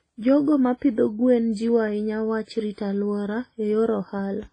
jogo ma pidho gwen jiwo ahinya wach rito alwora e yor ohala.